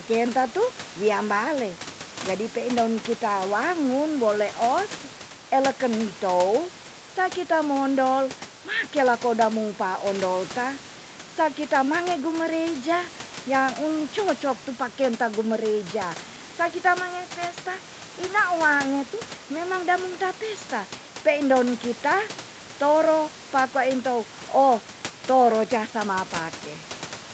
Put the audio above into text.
papakenta tu wian bale. jadi peindon kita wangun weleos, eleken tou sa kita mondol, make la kodamung pa ondol ta. sakita mange gumereja ya un cocok tu pakenta gumereja. sakita mange pesta ina wange tu memang damung ta pesta, peindon kita toro pakwa intou o toro ca sama pake.